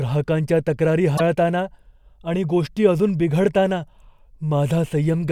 ग्राहकांच्या तक्रारी हाताळताना आणि गोष्टी अजून बिघडताना माझा संयम